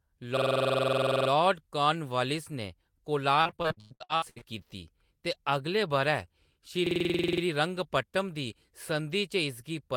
Lord Cornwallis ने कोलार पर जित्त हासल कीती ते अगले बʼरै श्रीरंगपट्टम दी संधि च इसगी